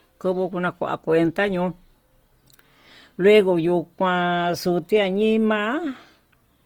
kovo na'a kua kuenta ño'o luego yuu kuan xutia ñima'a